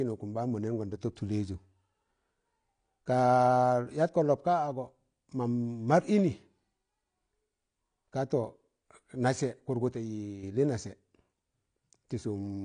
ụkụm ɓaan mọn nẹẹngon ta tọb tụlẹị ju, kaa yat kọ lọb ka agọ mam mar ịnị ka tọ nasẹ kụrgụtẹ yịlị nasa tị sụm